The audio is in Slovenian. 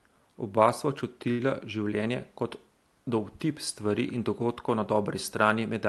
Oba sva čutila življenje kot dovtip stvari in dogodkov na dobri strani